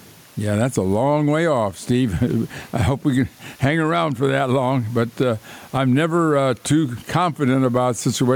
Yeah, that's a long way off, Steve. I hope we can hang around for that long, but uh, I'm never uh, too confident about situations.